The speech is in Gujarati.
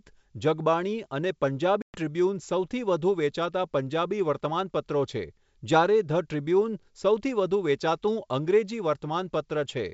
જગબાણી અને પંજાબી ટ્રિબ્યૂન સૌથી વધુ વેચાતા પંજાબી વર્તમાનપત્રો છે, જ્યારે ધ ટ્રિબ્યૂન સૌથી વધુ વેચાતું અંગ્રેજી વર્તમાનપત્ર છે.